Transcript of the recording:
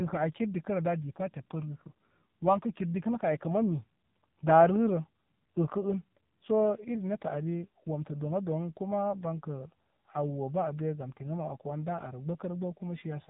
a kir dikə rə da di pa te pər a wankə kir dikə nəkə aykə ma mi da rə́rá təkə ən so iri nettə ari womtə doŋ a doŋ kuma bankə a wo bə a be gam tiŋ a ma wəku wən da ay gbəkərə gbən kuma yasa